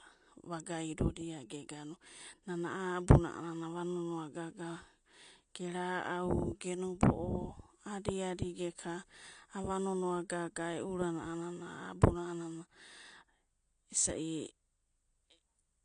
vagaidiodia geganu, nana a'a abuna a'anana ava nonoa gaga, ge ra'au, ge nobo'o adiadi geka ava nonoa gaga e'u urana a'a abuna a'anana, isai